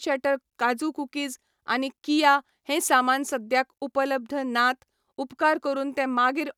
chatter काजू cookies आनी कीया हें सामान सद्याक उपलब्ध नात, उपकार करून ते मागीर